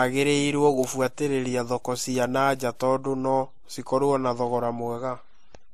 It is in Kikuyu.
magĩrĩirũo gũbuatĩrĩra thoko cia na nja tondũ no cikorwo na thogora mwega